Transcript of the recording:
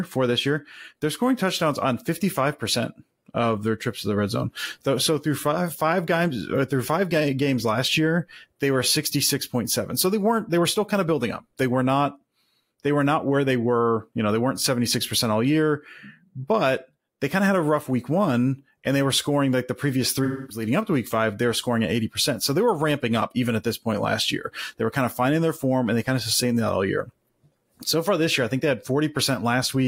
four this year. They're scoring touchdowns on 55% of their trips to the red zone. So, so through five five games uh, through five ga- games last year, they were sixty six point seven. So they weren't they were still kind of building up. They were not they were not where they were. You know, they weren't seventy six percent all year, but they kind of had a rough week one, and they were scoring like the previous three leading up to week five. They were scoring at eighty percent, so they were ramping up even at this point last year. They were kind of finding their form, and they kind of sustained that all year so far this year, I think they had 40% last